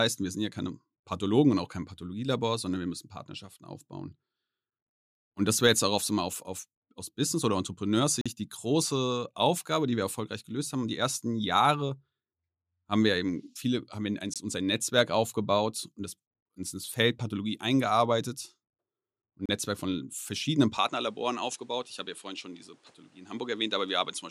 leisten. Wir sind ja keine Pathologen und auch kein Pathologielabor, sondern wir müssen Partnerschaften aufbauen. Und das wäre jetzt auch auf, auf, auf, aus Business- oder Entrepreneursicht die große Aufgabe, die wir erfolgreich gelöst haben. Und die ersten Jahre haben wir eben viele, haben wir uns ein Netzwerk aufgebaut und das, uns ins Feld Pathologie eingearbeitet ein Netzwerk von verschiedenen Partnerlaboren aufgebaut. Ich habe ja vorhin schon diese Pathologie in Hamburg erwähnt, aber wir arbeiten zum Beispiel